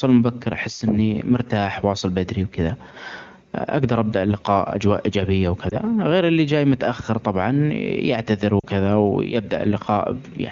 مبكر أحس إني مرتاح واصل بدري وكده. أقدر أبدأ اللقاء أجواء إيجابية وكذا غير اللي جاي متأخر طبعا يعتذر وكذا ويبدأ اللقاء